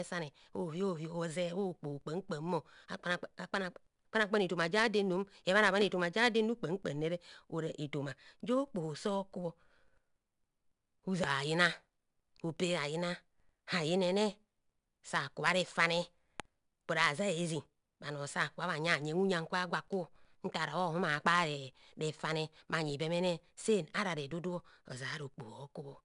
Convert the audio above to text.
osomesane hoviovi hoze bha okpoho kpamkpam (stammering)akpanakpan etoma jado enu ebhanabhan etoma ja do enu kpam kpamne ora eto ja okpoho so kubho uzah yina hope ayina ayinene saku bha refane opora aze áezin bhano saka bhayeyen uyen kwa gwo aku ntara bho humo bhakpare refane bhayi bemene senara redudu ozara okpo okubho.